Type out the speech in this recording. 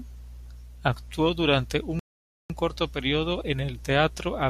actuó durante un corto período en el Teatro